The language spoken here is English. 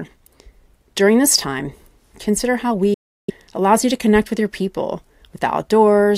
During this time, consider how weed allows you to connect with your people, with the outdoors,